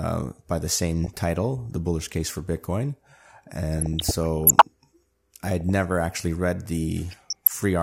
uh, by the same title, The Bullish Case for Bitcoin. And so I had never actually read the free